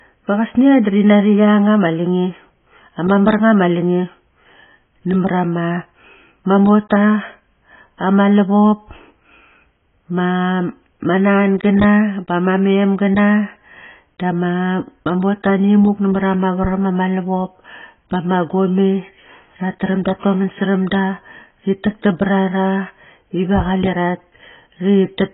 Ba qas nia di rinari yanga ma lange? Ama mar nga ma lange namara ma, ma mota, amalavop, ma nan gana bama mem gana dama mota ni muk namar ama varam, ama lavop bama gome. Rataram ra toman saram da. Ritakdam bar rara iva qale ra